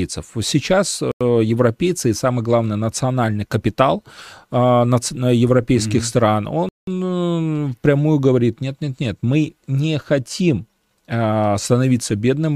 Сейчас европейцы и, самое главное, национальный капитал европейских mm-hmm. стран, он прямую говорит, нет, нет, нет, мы не хотим а, становиться бедным,